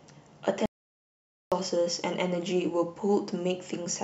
attention resources and energy were pooled to make things